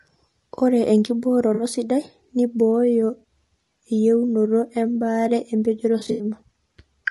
Ore enkibooroto sidai neibooyo eyieunoto ebaare empejoto ositima.